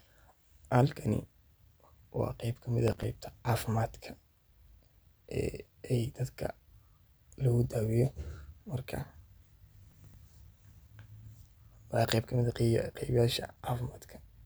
Halkani wa geb kamid ah gebta cafimadka ee dadka lagudaweyo, marka wa geb kamid ah gebyadha cafimadka.